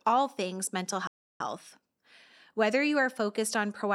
all things mental health. Whether you are focused on